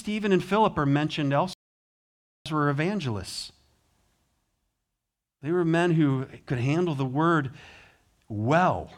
Stephen and Philip are mentioned elsewhere. were evangelists. They were men who could handle the word well.